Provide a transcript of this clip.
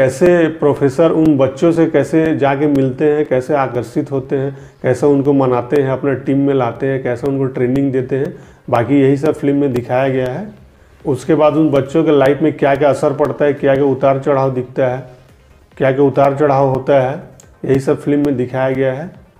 कैसे प्रोफेसर उन बच्चों से कैसे जाके मिलते हैं कैसे आकर्षित होते हैं कैसे उनको मनाते हैं अपने टीम में लाते हैं कैसे उनको ट्रेनिंग देते हैं बाकी यही सब फिल्म में दिखाया गया है उसके बाद उन बच्चों के लाइफ में क्या क्या असर पड़ता है क्या क्या उतार चढ़ाव दिखता है क्या क्या उतार चढ़ाव होता है यही सब फिल्म में दिखाया गया है